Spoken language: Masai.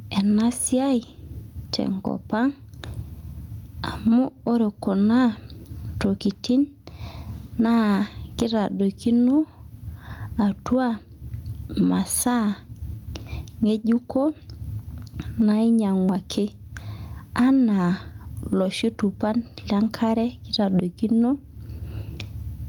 ena siai te nkop ang amu koree tokitin naa kitadokino atua maasa ngejuko nainyang'uaki anaa loshi tupan lee nkare kitadokino